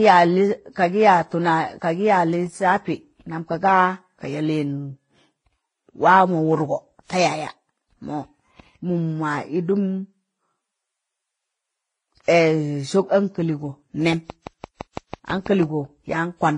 yaaz kanɗam ka weenu ka gi yaaz nam ka gaa ka lịịn wamọ wụdgọ da yaya mọ mụm ma ịllụn sọk hankaligo nẹm hankaligo yaan kwandu